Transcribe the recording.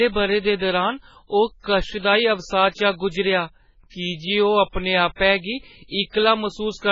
बʼरे दे दुरान ओह् कश्टदाई अवसाद चा गुजरेआ की जे ओह् अपने-आपै गी इक्कला मसूस